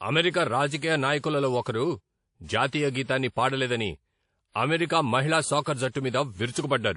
America రాజకీయ నాయకులలో ఒకరు, జాతీయ గీతాన్ని పాడలేదని, అమెరికా మహిళా సాకర్ జట్టు మీద విరుచుకుపడ్డారు.